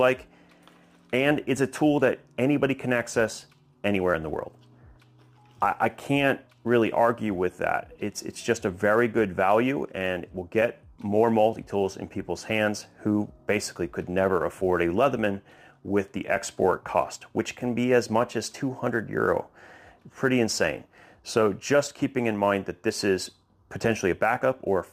like, and it's a tool that anybody can access anywhere in the world. I, I can't really argue with that. It's, it's just a very good value and will get more multi-tools in people's hands who basically could never afford a Leatherman with the export cost, which can be as much as 200 euro. Pretty insane. So just keeping in mind that this is potentially a backup or a